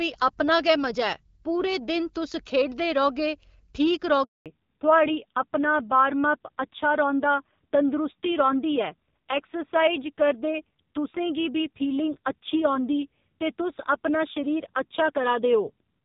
बी अपना गै मजा ऐ पूरे दिन तुस खेढदे रौह्‌गे ठीक रौह्‌गे थुहाड़ी अपना वार्म अप अच्छा रौंह्‌दा तंदरुस्ती रौंह्‌दी ऐ एक्सरसाईज करदे तुसेंगी बी फीलिंग अच्छी औंदी जे तुस अपना शरीर अच्छा करा दे ओ